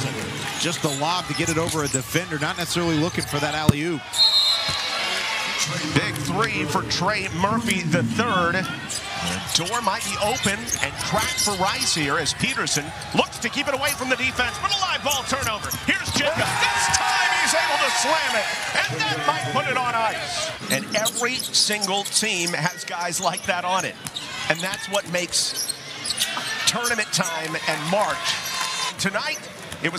Just a lob to get it over a defender, not necessarily looking for that alley-oop. Big three for Trey Murphy the third door might be open and cracked for Rice here as Peterson looks to keep it away from the defense, but a live ball turnover. Here's Jacob. This time he's able to slam it, and that might put it on ice. And every single team has guys like that on it. And that's what makes tournament time and March. Tonight, it was